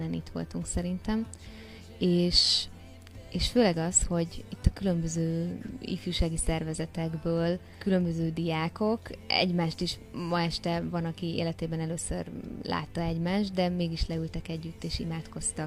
itt voltunk szerintem, és és főleg az, hogy itt a különböző ifjúsági szervezetekből különböző diákok egymást is, ma este van, aki életében először látta egymást, de mégis leültek együtt, és imádkoztak,